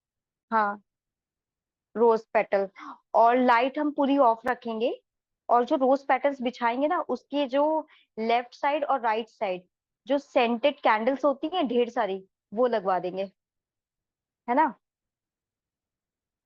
हाँ rose petal और light हम पूरी ऑफ रखेंगे और जो रोज पेटल्स बिछाएंगे ना उसके जो लेफ्ट साइड और राइट साइड जो सेंटेड कैंडल्स होती हैं ढेर सारी वो लगवा देंगे है ना